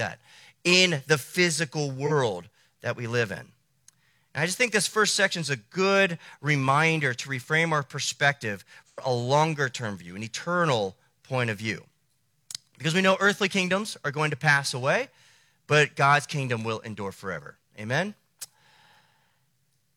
that, in the physical world that we live in. And I just think this first section is a good reminder to reframe our perspective a longer term view, an eternal point of view. Because we know earthly kingdoms are going to pass away, but God's kingdom will endure forever. Amen?